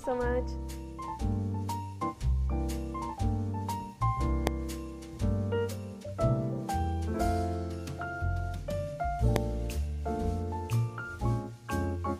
so much.